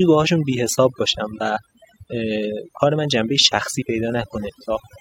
باهاشون بی حساب باشم و کار من جنبه شخصی پیدا نکنه تا